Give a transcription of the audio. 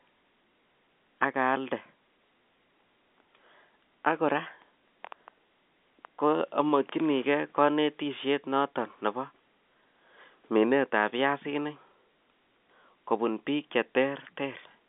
ak aalde ak kanetishet notok toreti eng minet